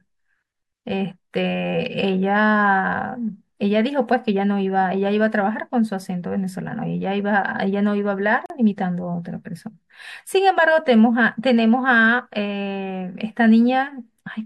Este, ella, ella dijo pues que ella no iba, ella iba a trabajar con su acento venezolano y ella iba, ella no iba a hablar imitando a otra persona. Sin embargo, tenemos a, tenemos a eh, esta niña, ay,